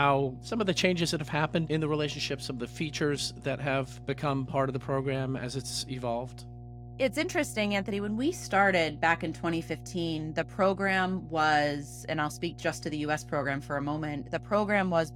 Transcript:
how some of the changes that have happened in the relationship, some of the features that have become part of the program as it's evolved. It's interesting, Anthony. When we started back in 2015, the program was, and I'll speak just to the US program for a moment. The program was